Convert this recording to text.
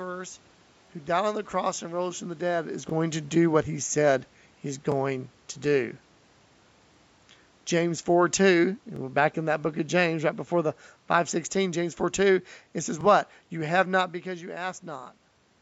universe who died on the cross and rose from the dead, is going to do what he said he's going to do. James 4 2, we're back in that book of James, right before the 516, James 4 2, it says, What? You have not because you ask not.